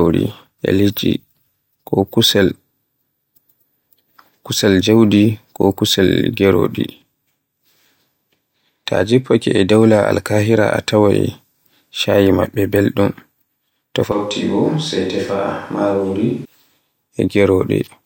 e liɗɗi ko kusel jawdi ko geroɗe. Ta jiffake e dowla Alkahira a tawan chaay maɓɓe belɗum, to fofti bo sai tefa marori e geroɗe